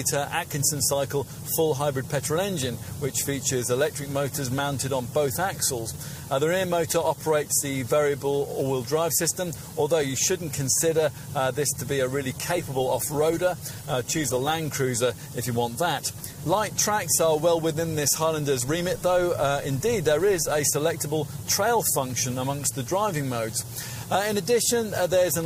litre Atkinson cycle full hybrid petrol engine, which features electric motors mounted on both axles. Uh, the rear motor operates the variable all wheel drive system, although you shouldn't consider uh, this to be a really capable off roader. Uh, choose a Land Cruiser if you want that. Light tracks are well within this Highlander's remit, though uh, indeed there is a selectable trail function amongst the driving modes. Uh, in addition, uh, there's an